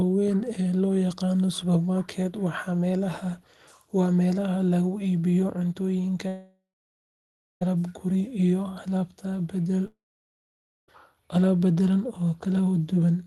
wawen oo lo yaqano supermarket waa melaha lagu ibiyo cuntoyinka qalabka lagu ibiyo alabta oo kala daduwan